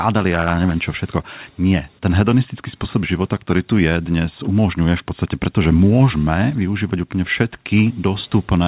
strádali a ja neviem čo všetko. Nie. Ten hedonistický spôsob života, ktorý tu je dnes, umožňuje v podstate, pretože môžeme využívať úplne všetky dostupné